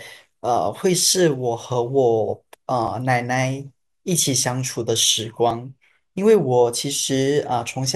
呃会是我和我啊奶奶一起相处的时光。因为我其实啊、从小